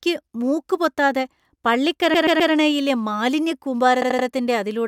മൂക്ക് പൊത്താതെ പള്ളിക്കരണൈയിലെ മാലിന്യക്കൂമ്പാരത്തിന്‍റെ അതിലൂടെ